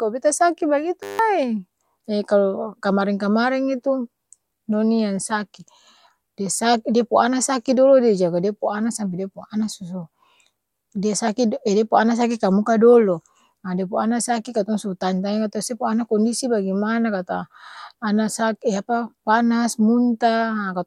kalo beta saki bagitu la kalo kamareng-kamareng itu noni yang saki dia sa dia pung ana saki dolo dia jaga dia pung ana sampe dia pung ana su su dia saki do dia pung ana saki kamuka dolo ha dia pung ana saki katong su tanya-tanya kata se pung ana kondisi bagemana kata ana s panas, munta, ha katong